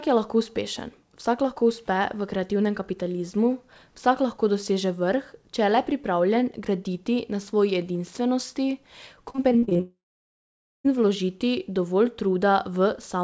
je lahko uspešen, vsak lahko uspe v kreativnem kapitalizmu, vsak lahko doseže vrh, če je le pripravljen graditi na svoji edinstvenosti, kompetentnosti in vložiti dovolj truda v